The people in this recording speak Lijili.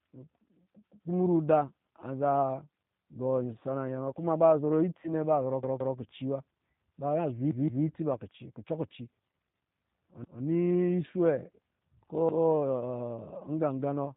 kumru da an za gɔ sana yɛ muna. Ba zɔrɔ itsi nnɛ ba zɔrɔ kici wa, ba nɔ zwe itsi ba kici kucɔ kici, wɔ ni iswiwe ko ɔ nganganɔ